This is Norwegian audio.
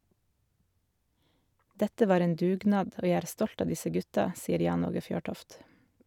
Dette var en dugnad, og jeg er stolt av disse gutta, sier Jan Åge Fjørtoft.